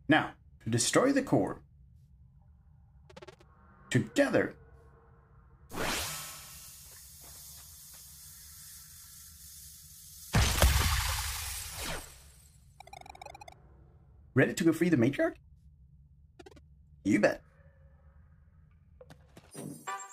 Now, to destroy the core. Together, Ready to go free the matriarch? You bet.